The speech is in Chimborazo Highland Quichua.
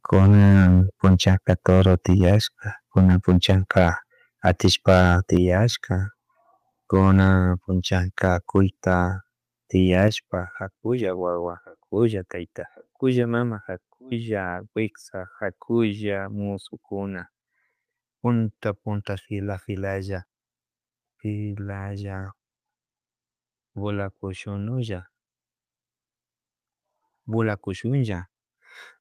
Kuna punchaka toro tiyashka kuan punchak atillpa tiyashaka kunan punchaka kuyta tiashpa jakulla wawa jakulla tayta jakulla mama jakulla kuysa jakulla musukuna punta punta fila filalla filalla volakushunulla, volakushunlla